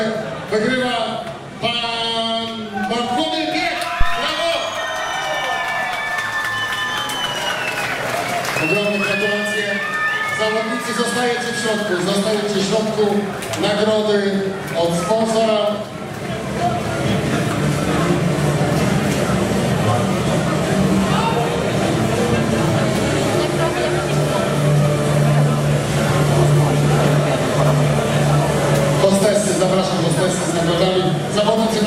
wygrywa pan Bartłomiej Piech. Brawo! Ogromne gratulacje. Zawodnicy zostajecie w środku. Zostajecie w środku nagrody od sponsora